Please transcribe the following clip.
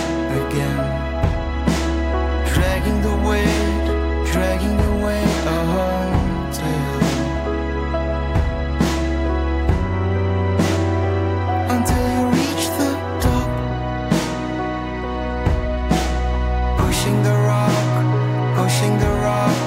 again Dragging the weight, dragging the weight until Until you reach the top Pushing the the rock